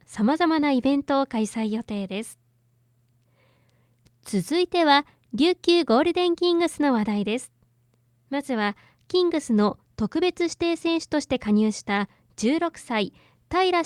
さまざまなイベントを開催予定です続いては琉球ゴールデンキングスの話題ですまずはキングスの特別指定選手として加入した16歳平